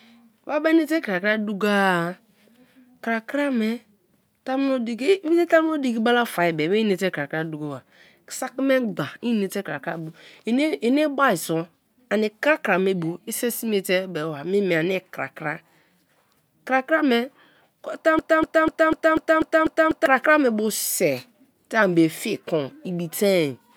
wa mainete kra kra dukoar krakra me i tamuno diki bele fa be be inete kra krai duko ba saki memgbe inete krakra dukoba ini ba so ani kra kra me bu i sei smete bie bie ba mie me ani krakra, krakra me tamuno kra kra me bu sei te an be fi kon ibitein